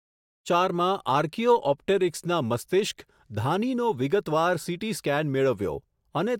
હઝાર ચાર માં આર્કીઓ ઓપટેરીક્સના મસ્તિષ્ક, ધાનીનો વિગતવાર સીટી સ્કેન મેળવ્યો, અને